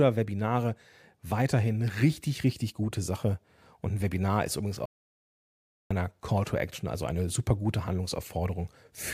Webinare weiterhin richtig, richtig gute Sache. Und ein Webinar ist übrigens auch astreiner Call to Action, also eine super gute Handlungsaufforderung